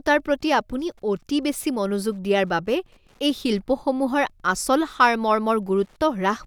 প্ৰতি আপুনি অতি বেছি মনোযোগ দিয়াৰ বাবে এই শিল্প সমূহৰ আচল সাৰমৰ্মৰ গুৰুত্ব হ্ৰাস